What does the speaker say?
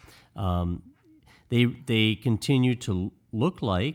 Um, they, they continue to look like